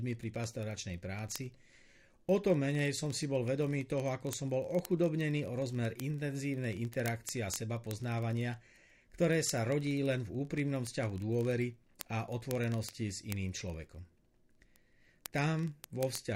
ľuďmi pri pastoračnej práci, o to menej som si bol vedomý toho, ako som bol ochudobnený o rozmer intenzívnej interakcie a seba poznávania, ktoré sa rodí len v úprimnom vzťahu dôvery a otvorenosti s iným človekom. Tam vo vzťahu